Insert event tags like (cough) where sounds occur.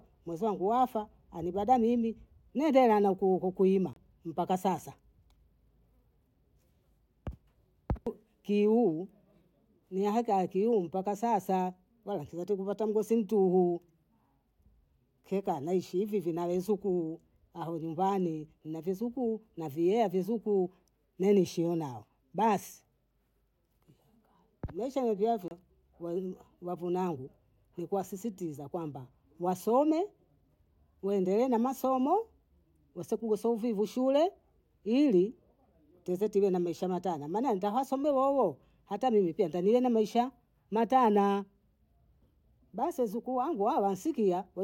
mwenzangu wafa, anibada mimi, ningela naku kuima mpaka sasa. (hesitation) kiuu nahaka kiuu mpaka sasa baba kiza kupata mgosi mtuhu, kieka naishi hivihivi na winzukuu hao nyumbani navinzukuu naviea vinzukuu, na nishie nao basi. (hesitation) maesha na kiafya (hesitation) wavunangu ni kuwasisitiza kwamba wasome, waendelee na masomo, wasokosobu uvivu shule ili tize tiwe na maisha matana maana hamtaso mno wowo hata mimi pia ntaendelea na maisha matana, basi wanzuku wangu hawa wansikia